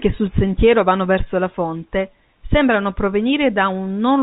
che sul sentiero vanno verso la fonte sembrano provenire da un